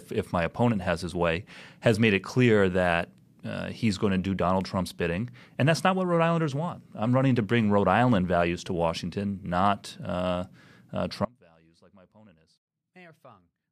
if, if my opponent has his way, has made it clear that uh, he's going to do Donald Trump's bidding. And that's not what Rhode Islanders want. I'm running to bring Rhode Island values to Washington, not uh, uh, Trump